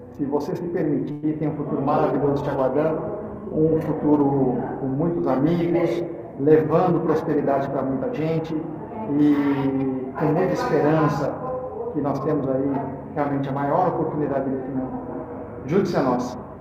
Se você se permitir, tem um futuro maravilhoso te aguardando, um futuro com muitos amigos, levando prosperidade para muita gente e com muita esperança e nós temos aí realmente a maior oportunidade de mundo. Junte-se a nós.